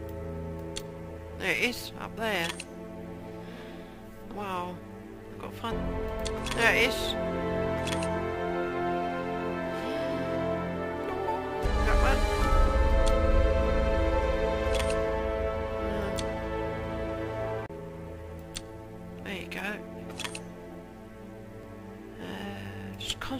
There it is, up there. Wow. got fun. There it is. Got one. There you go. Uh, just